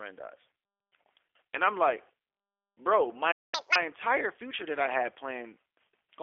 friend dies, and I'm like, bro, my my entire future that I had planned